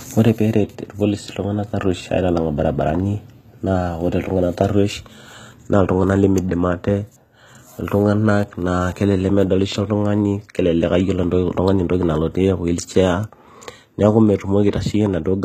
Ore peeret irpolisi iltung'anak taruesh aitalang orbaribarani naa ore iltung'anak taruesh naa iltung'anak lemeidim ate iltung'anak laa kelelek medolisho oltung'ani kelelek aa yiolo entoki nalotie wheelchair niaku metumoki aitasheyie enaduo